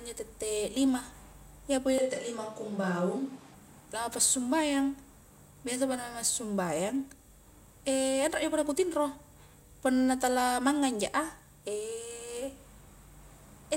njo tette lima, iyapi njo tette lima ku mbaung sumbayang, biasa punna sumbayang anreja na ku tinro, punna tala mangang ja a, iya